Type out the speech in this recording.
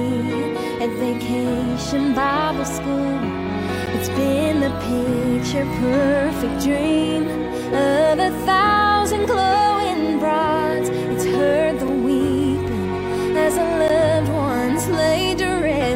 at vacation Bible school. It's been the picture perfect dream of a thousand glowing brides. It's heard the weeping as a loved one's laid to rest